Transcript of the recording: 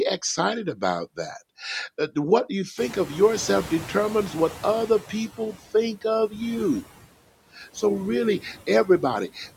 excited about that. Uh, what you think of yourself determines what other people think of you. So, really, everybody,